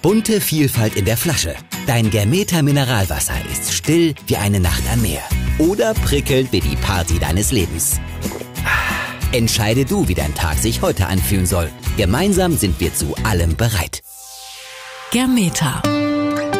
Bunte Vielfalt in der Flasche. Dein Germeter Mineralwasser ist still wie eine Nacht am Meer. Oder prickelt wie die Party deines Lebens. Entscheide du, wie dein Tag sich heute anfühlen soll. Gemeinsam sind wir zu allem bereit. Germeter.